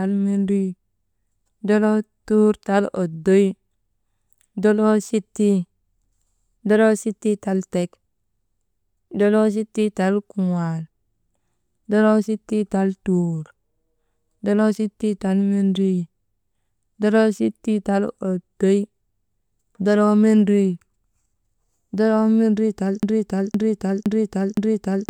tal mendrii, doloo tuur tal oddoy, doloo sittii, doloo sittii tal tek, doloo sittii tal kuŋaal, doloo sittii tal tuur, doloo sittii tal mendrii, doloo sittii tal oddoy, doloo mendrii, doloo mendrii tal